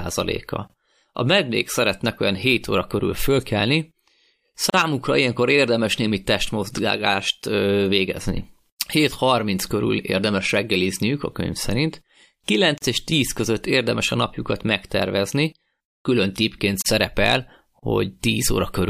A megnék szeretnek olyan 7 óra körül fölkelni, számukra ilyenkor érdemes némi testmozgást végezni. 7.30 körül érdemes reggelizniük a könyv szerint, 9 és 10 között érdemes a napjukat megtervezni, külön tipként szerepel, hogy 10 óra körül